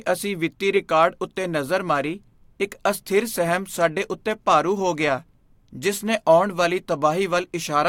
ਅਸੀਂ ਵਿੱਤੀ ਰਿਕਾਰਡ ਉੱਤੇ ਨਜ਼ਰ ਮਾਰੀ, ਇੱਕ ਅਸਥਿਰ ਸਹਿਮ ਸਾਡੇ ਉੱਤੇ ਭਾਰੂ ਹੋ ਗਿਆ, ਜਿਸ ਨੇ ਆਉਣ ਵਾਲੀ ਤਬਾਹੀ ਵੱਲ ਇਸ਼ਾਰਾ